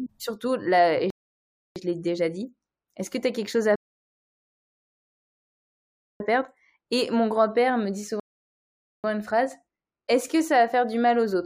surtout, là, et je l'ai déjà dit, est-ce que tu as quelque chose à perdre Et mon grand-père me dit souvent une phrase, est-ce que ça va faire du mal aux